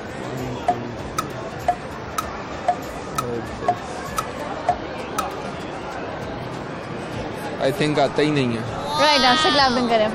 I think आता ही नहीं है राइट right, क्लैपिंग करें अपने